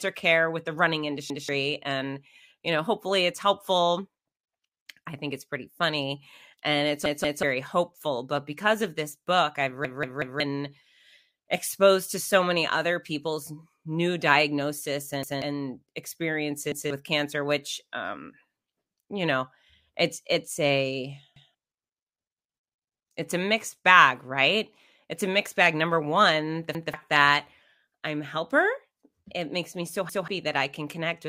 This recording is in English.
care with the running industry and you know, hopefully it's helpful. I think it's pretty funny and it's also very hopeful. But because of this book, I've really been exposed to so many other people's new diagnosis and and experiences with cancer which um you know it's it's a it's a mixed bag right it's a mixed bag number 1 the fact that i'm helper it makes me so happy that I can connect